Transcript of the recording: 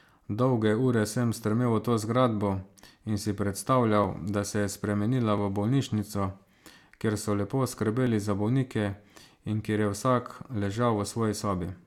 Dolge ure sem strmel v to zgradbo in si predstavljal, da se je spremenila v bolnišnico, kjer so lepo skrbeli za bolnike in kjer je vsak ležal v svoji sobi.